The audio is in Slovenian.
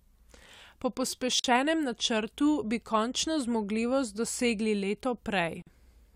Po pospešenem načrtu bi končno zmogljivost dosegli leto prej.